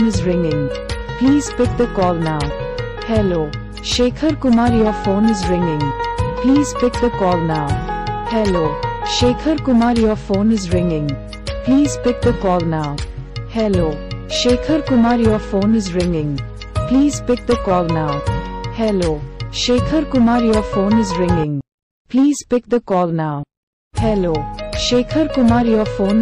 is ringing. Please pick the call now. Hello, Sekhar Kumar, your phone is ringing. Please pick the call now. Hello, Sekhar Kumar, your phone is ringing. Please pick the call now. Hello, Sekhar Kumar, your phone is ringing. Please pick the call now. Hello, Sekhar Kumar, your phone is ringing. Please pick the call now. Hello. Sekhar Kumar your phone